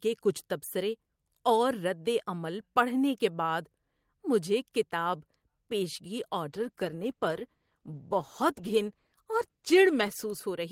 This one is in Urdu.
کے کچھ تبصرے اور ردعمل پڑھنے کے بعد مجھے کتاب پیشگی آرڈر کرنے پر بہت گھن اور چڑ محسوس ہو رہی